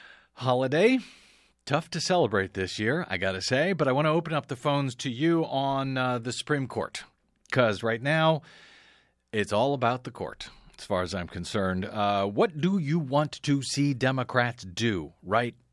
holiday. Tough to celebrate this year, I gotta say, but I want to open up the phones to you on uh, the Supreme Court because right now it's all about the court. As far as I'm concerned, what do you want to see Democrats do right